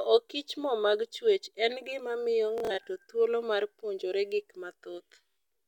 okichmo mag chwech en gima miyo ng'ato thuolo mar puonjore gik mathoth.